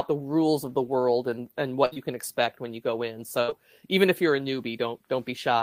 the rules of the world and and what you can expect when you go in so even if you're a newbie don't don't be shy